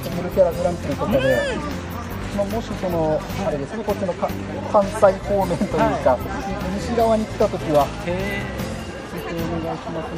とゆルキャラグランプリとかで、うんまあ、もしその、あれですね、こっちのか関西方面というか、はい、西側に来たときは、ぜひお願いします